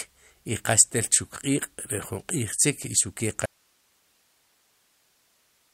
riib'y qa xtel chu kq'iiq'ri ju q'iij chik i xuq ke qa